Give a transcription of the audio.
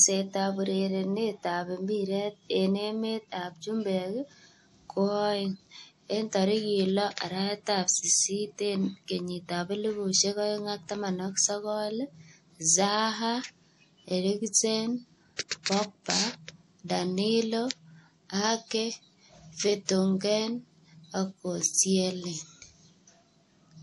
Chomset ab urerenet ab mbiret eng emet ab chumbek koaeng' 06.08.2019: Zaha, Eriksen, Pogba, Danilo, Ake, Vertonghen, Koscielny